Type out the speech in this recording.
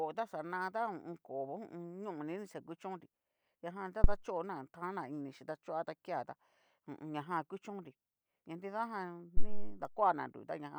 koo ta xanata ho o on. koo ñoni nixa kuchónnri, ñajan ta dachona tan na ta inixhí ta choa ta kia ta ho o on. ñajan kuchonnri ña nidajan ni dakuana nru ta ñajan